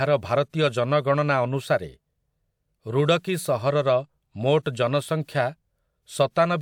ଭାରତୀୟ ଜନଗଣନା ଅନୁସାରେ, ଋଡ଼କୀ ସହରର ମୋଟ ଜନସଂଖ୍ୟା